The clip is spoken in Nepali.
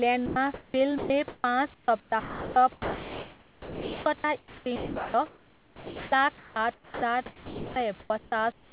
आयरल्यान्डमा, फिल्मले पाँच सप्ताहन्तपछि बिसवटा स्क्रिनबाट तिस लाख आठ हजार तिन सय पचास